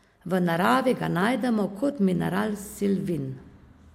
V naravi ga najdemo kot mineral silvin.